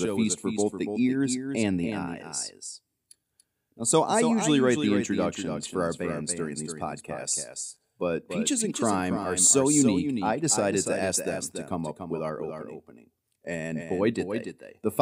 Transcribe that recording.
show is a feast for both the ears and the eyes. Now, so I usually write the introductions for our bands during these podcasts, but Peaches and Crime are so unique, I decided to ask them to come up with our opening. And boy, did they.